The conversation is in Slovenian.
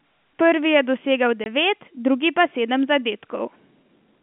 Prvi je dosegel devet, drugi pa sedem zadetkov.